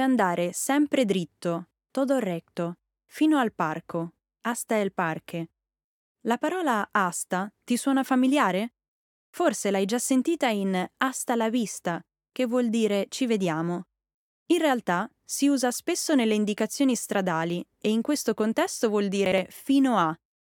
andare sempre dritto, todo recto, fino al parco, hasta el parque. La parola hasta ti suona familiare? Forse l'hai già sentita in hasta la vista, che vuol dire ci vediamo. In realtà si usa spesso nelle indicazioni stradali e in questo contesto vuol dire fino a,